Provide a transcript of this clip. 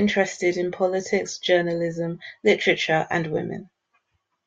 interested in politics, journalism, literature and women.